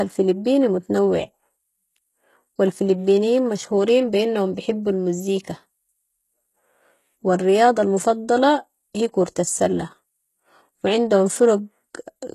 الفلبيني متنوع و الفلبينيين مشهورين بانهم بحبوا المزيكا و الرياضة المفضلة هي كورة السلة و عندهم فرق